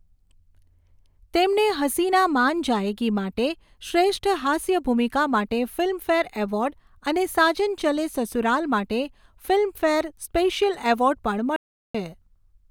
તેમને 'હસીના માન જાએગી' માટે શ્રેષ્ઠ હાસ્ય ભૂમિકા માટે ફિલ્મફેર એવોર્ડ અને 'સાજન ચલે સસુરાલ' માટે ફિલ્મફેર સ્પેશિયલ એવોર્ડ પણ છે.